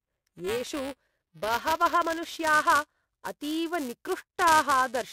येषु बहवः मनुष्याः अतीव निकृष्टाः